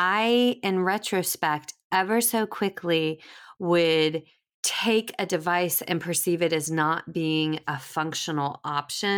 I, in retrospect, ever so quickly would take a device and perceive it as not being a functional option